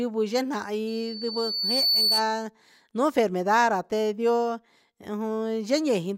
yivɨ yenahan sivɨ cuehen can nduu nuun enfermedad a te ndioo yeie